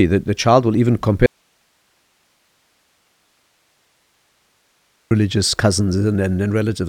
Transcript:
the, the child will even compare religious cousins and, and, and, relatives,